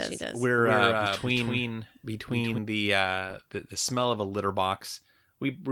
she does. We're uh, between between the, uh, the the smell of a litter box. We, we